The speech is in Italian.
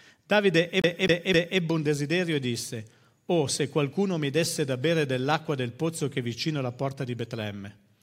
Davide ebbe un desiderio e disse, Oh, se qualcuno mi desse da bere dell'acqua del pozzo che è vicino alla porta di Betlemme.